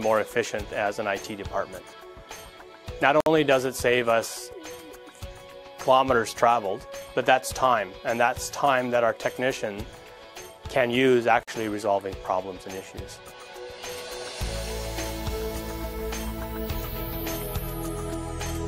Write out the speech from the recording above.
more efficient as an IT department. Not only does it save us kilometers traveled, but that's time, and that's time that our technician can use actually resolving problems and issues.